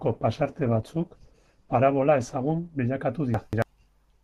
pasarte batzuk parabola ezagun bilakatu dira.